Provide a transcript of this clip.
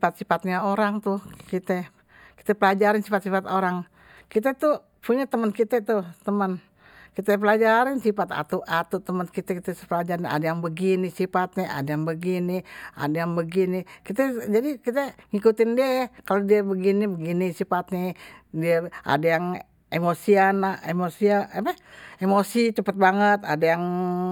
sifatnye orang tuh kita pelajari sifat-sifat orang kita tuh punya teman kita itu teman teman, kite pelajarin sifat atu atu, temen kite kite pelajarin, ada yang begini sifatnye ada yang begini, ada yan begini, jadi kite ngikuti die, kalo die begini, begini sifatnye, die ada yang emosian, ape emosi cepet banget, ada yang